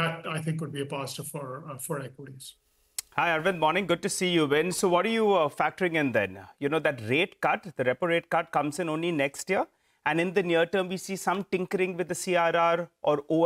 that, I think, would be a positive for for equities. Hi, Arvind. Morning. Good to see you, Vin. So what are you factoring in then? You know, that rate cut, the repo rate cut comes in only next year. And in the near term, we see some tinkering with the CRR or